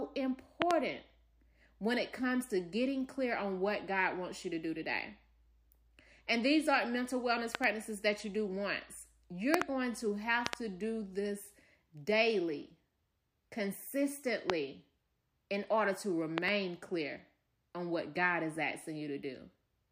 important when it comes to getting clear on what God wants you to do today. And these aren't mental wellness practices that you do once. You're going to have to do this daily, consistently, in order to remain clear on what God is asking you to do.